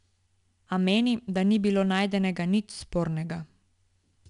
A meni, da ni bilo najdenega nič spornega.